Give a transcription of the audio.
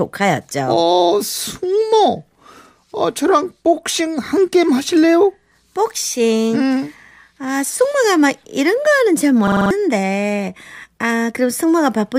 조카였죠. 어, 숙모. 어, 저랑 복싱 한 게임 하실래요? 복싱? 음. 아, 숙모가 막 이런 거는 잘 못하는데. 아, 그럼 숙모가